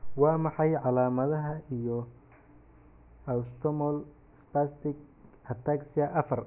Waa maxay calaamadaha iyo calaamadaha Autosomal spastic ataxia afar?